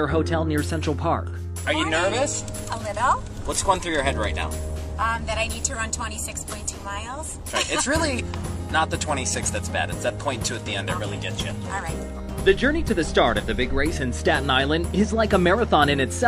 our hotel near Central Park. Are you nervous? A little. What's going through your head right now? Um, that I need to run 26.2 miles. Right. It's really Not the 26 that's bad, it's that point two at the end that really gets you. All right. The journey to the start of the big race in Staten Island is like a marathon in itself